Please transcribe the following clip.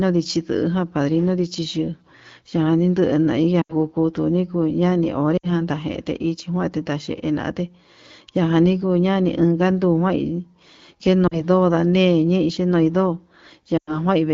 ndichi ndujan padrino dichi yuu yanindu naiján kutuni nikuñani, ndorejan nanguete hí ndichi kuate nakuena nate najan ninikuña nikandui iin kedoi nanui he ñei xhinei ndo'o ña'a kuain